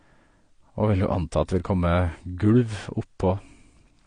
Og vil jo anta at det vil komme gulv oppå